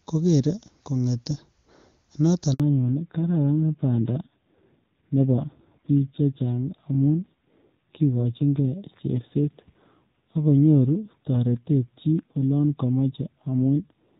kogere kongete noton anyun ii kararan banda nebo biik chechang ii amun kigochingee cherset ako nyoru toretet chi olon komoche amun